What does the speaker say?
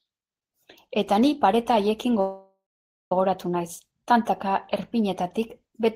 Eta ni pareta haiekin gogoratu naiz, tantaka erpinetatik,